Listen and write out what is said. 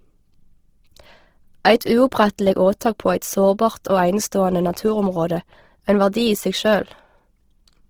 Eit uoppretteleg åtak på eit sårbart og eineståande naturområde, ein verdi i seg sjølv.